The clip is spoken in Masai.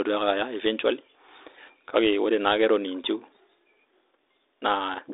olchani eventually kake ore naake Eton